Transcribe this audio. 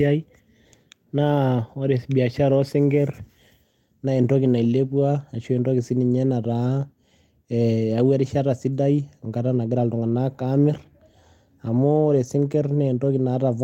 siai naa biashara oosingir naa entoki nailepua ashu entoki nataa eyawua enkata sidai enkata nagira iltunganak aamir amu ore isingir naa entoki naata